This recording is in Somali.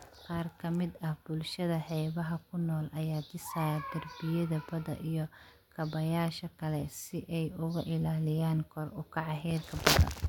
Qaar ka mid ah bulshada xeebaha ku nool ayaa dhisaya darbiyada badda iyo kaabayaasha kale si ay uga ilaaliyaan kor u kaca heerka badda.